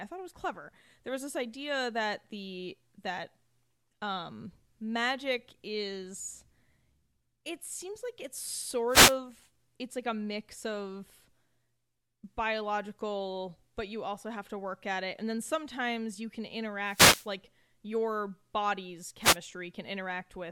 I thought it was clever. There was this idea that the that um, magic is. It seems like it's sort of it's like a mix of biological but you also have to work at it. And then sometimes you can interact like your body's chemistry can interact with